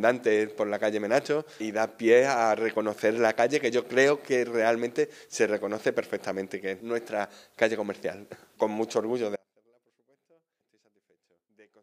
viandantes por la calle Menacho, y da pie a reconocer la calle que yo creo que realmente se reconoce perfectamente, que es nuestra calle comercial. Con mucho orgullo de